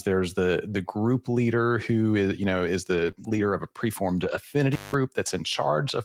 there's the the group leader who is you know is the leader of a preformed affinity group that's in charge of